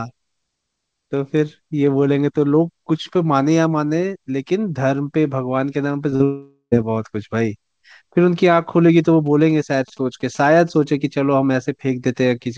तो फिर ये बोलेंगे तो लोग कुछ पे माने या माने लेकिन धर्म पे भगवान के नाम पे जरूर हैं बहुत कुछ भाई फिर उनकी आंख खुलेगी तो वो बोलेंगे शायद सोच के शायद सोचे कि चलो हम ऐसे फेंक देते हैं किसी